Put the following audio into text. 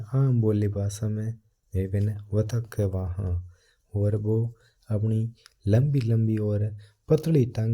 आम भाषा में बिना बातक किया करा हाँ। बो आपणी लम्बी लम्बी और पतली पतली तंगा